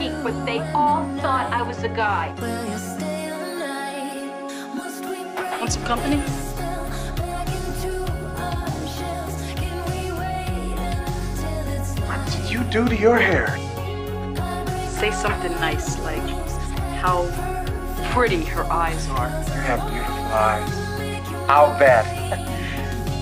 geek, but they all thought I was a guy. Want some company? you do to your hair? Say something nice, like how pretty her eyes are. You have beautiful eyes. I'll bet.